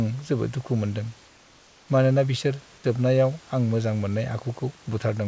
जोबोद दुखु मोन्दों, मानोना बिसोर जोबनायाव आं मोजां मोननाय आखुखौ बुथारदोंमोन।